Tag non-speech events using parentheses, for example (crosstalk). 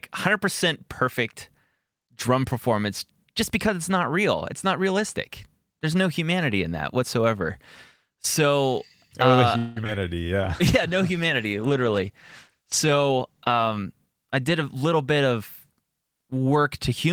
100% perfect drum performance just because it's not real. It's not realistic. There's no humanity in that whatsoever. So Oh, the uh, humanity, yeah. (laughs) Yeah, no humanity, literally. So um, I did a little bit of work to